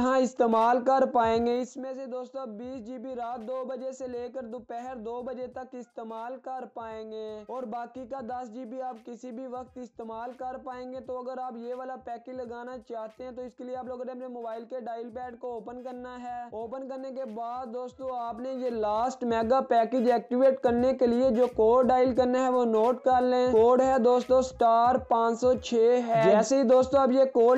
इस तरह इस्तेमाल कर पाएंगे इसमें से दोस्तों बीस जी रात दो बजे से लेकर दोपहर दो बजे तक इस्तेमाल कर पाएंगे और बाकी का दस जी आप किसी भी वक्त इस्तेमाल कर पाएंगे तो अगर आप ये वाला पैकेज लगाना चाहते हैं तो इसके लिए आप लोगों ने अपने मोबाइल के डायल पैड को ओपन करना है ओपन करने के बाद दोस्तों आपने ये लास्ट मेगा पैकेज एक्टिवेट करने के लिए जो कोड डायल करना है वो नोट कर ले कोड है दोस्तों स्टार छह है जैसे ही दोस्तों आप ये कोड